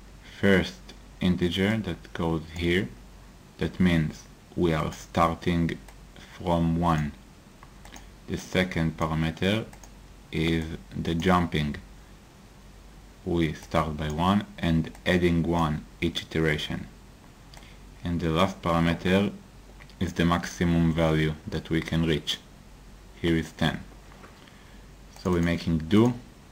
first integer that goes here. That means we are starting from 1. The second parameter is the jumping. We start by 1 and adding 1 each iteration. And the last parameter is the maximum value that we can reach. Here is 10. So we're making do